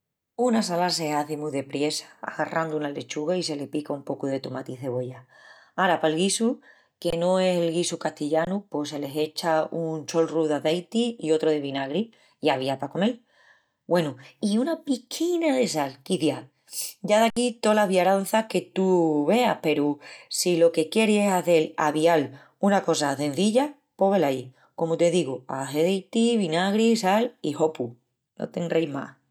Una salá se hazi mu depriessa agarrandu una lechuga i se le pica un pocu de tomati i cebolla. Ara pal guisu, que no es el guisu castillanu, pos se l'echa un cholru d'azeiti i otru de vinagri i aviá pa comel. Güenu, i una pisquina de sal, quiciás. Ya daquí tolas varianças que tú veas peru si lo que quieris es hazel, avial, una cosa cenzilla, pos velái, comu te digu, azeiti, vinagri, sal i hopu! No t'enreis más!